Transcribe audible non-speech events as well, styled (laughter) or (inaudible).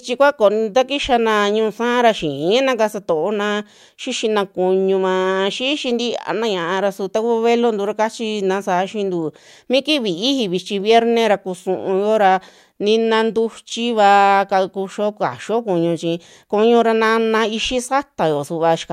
kua kon (unintelligible) takixana ñu'u sa'a ra xiina kasa to'ona, xixina kuñuava xixi ntivaana ñiaa ra su taku buelontu kachina saa xiintu mi kifi i'ixi vichi vierne ra kuusuo ra nina ntuchiva kaku xiyo kaxio kuñu chi, kuñu ra nana ixi satao suva